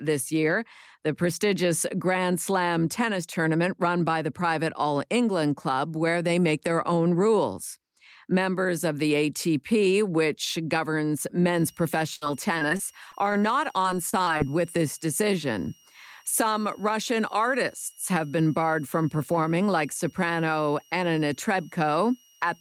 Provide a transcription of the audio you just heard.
this year, the prestigious Grand Slam tennis tournament run by the private All England club where they make their own rules. Members of the ATP, which governs men's professional tennis, are not on side with this decision. Some Russian artists have been barred from performing, like soprano Anna Netrebko at the Met